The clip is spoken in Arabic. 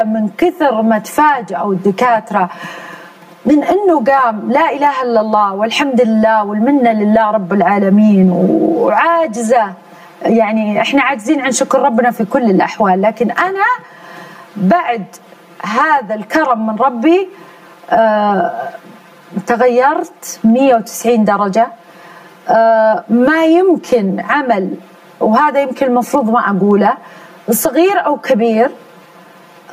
من كثر ما تفاجئوا الدكاتره من انه قام لا اله الا الله والحمد لله والمنه لله رب العالمين وعاجزه يعني احنا عاجزين عن شكر ربنا في كل الاحوال لكن انا بعد هذا الكرم من ربي آه تغيرت 190 درجه آه ما يمكن عمل وهذا يمكن المفروض ما اقوله صغير او كبير